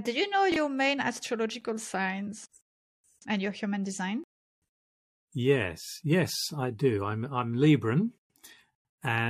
do you know your main astrological signs and your human design? Yes, yes, I do. I'm I'm Libran, and